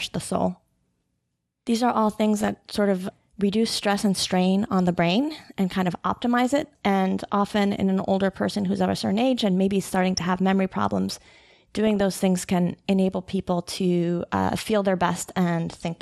the soul. These are all things that sort of reduce stress and strain on the brain and kind of optimize it. And often in an older person who's of a certain age and maybe starting to have memory problems, doing those things can enable people to uh, feel their best and think